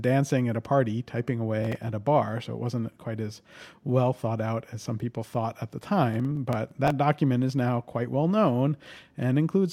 dancing at a party, typing away at a bar. So it wasn't quite as well thought out as some people thought at the time. But that document is now quite well known and includes